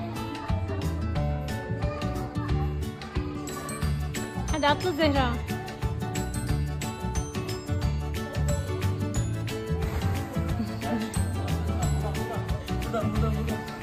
Hadi atla Zehra.